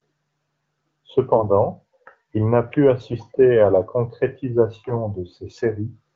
Cependant, il n'a pu assister à la concrétisation de ces séries